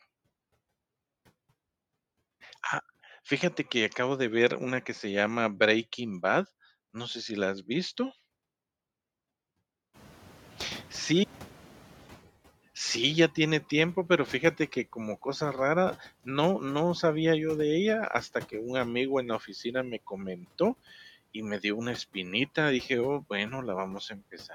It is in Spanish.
Ah, fíjate que acabo de ver una que se llama Breaking Bad. No sé si la has visto. Sí, sí, ya tiene tiempo, pero fíjate que como cosa rara, no, no sabía yo de ella hasta que un amigo en la oficina me comentó y me dio una espinita, dije, oh, bueno, la vamos a empezar